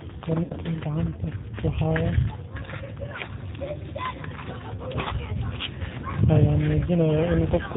Qalinka gacanta ku haya ayaa muujinaya in qofka